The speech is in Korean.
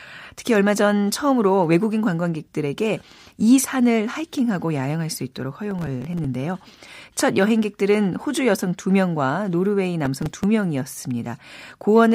특히 얼마 전 처음으로 외국인 관광객들에게 이 산을 하이킹하고 야영할 수 있도록 허용을 했는데요. 첫 여행객들은 호주 여성 2명과 노르웨이 남성 2명이었습니다. 고원을